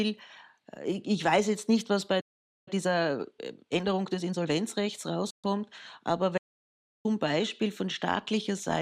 ich weiß jetzt nicht, was bei dieser äh, Änderung des Insolvenzrechts rauskommt, aber zum Beispiel von staatlicher